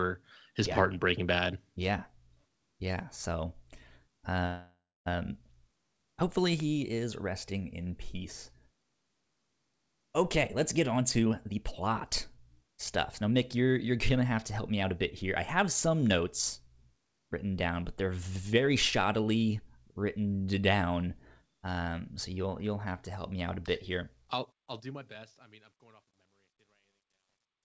for his yeah. part in Breaking Bad." Yeah, yeah. So um, hopefully, he is resting in peace. Okay, let's get on to the plot stuff. Now, Mick, you're you're gonna have to help me out a bit here. I have some notes written down, but they're very shoddily written down. Um, so you'll you'll have to help me out a bit here. I'll I'll do my best. I mean, I'm going off of memory. I didn't write anything down. That's a okay.